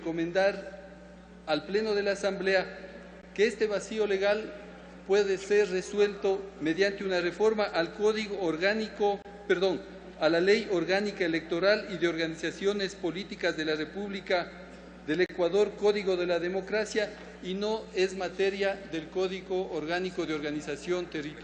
recomendar al Pleno de la Asamblea que este vacío legal puede ser resuelto mediante una reforma al Código Orgánico, perdón, a la Ley Orgánica Electoral y de Organizaciones Políticas de la República del Ecuador, Código de la Democracia, y no es materia del Código Orgánico de Organización Territorial